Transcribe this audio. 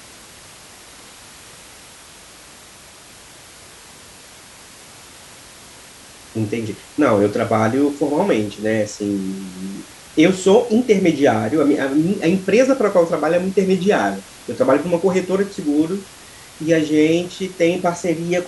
Entendi. Não, eu trabalho formalmente, né? Assim, eu sou intermediário, a, mi- a mi- a empresa para a qual eu trabalho é uma intermediária. Eu trabalho com uma corretora de seguros e a gente tem parceria